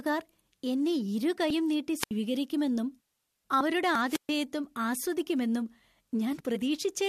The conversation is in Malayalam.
എന്നെ ഇരുകൈയ്യും നീട്ടി സ്വീകരിക്കുമെന്നും അവരുടെ ആതിഥേയത്വം ആസ്വദിക്കുമെന്നും ഞാൻ പ്രതീക്ഷിച്ചേയില്ല.